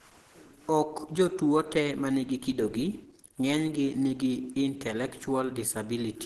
ok jotuwo te manigi kidogi, ng'enygi nigi intellectual disability